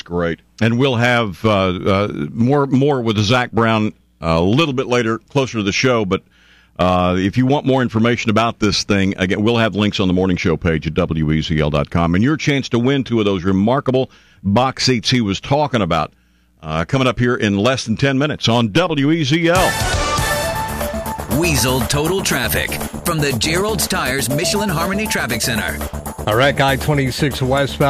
great, and we'll have uh, uh more more with Zac Brown uh, a little bit later, closer to the show, but uh, if you want more information about this thing, again, we'll have links on the morning show page at wezl.com. And your chance to win two of those remarkable box seats he was talking about uh, coming up here in less than 10 minutes on WEZL. Weasel Total Traffic from the Gerald's Tires Michelin Harmony Traffic Center. All right, I 26 westbound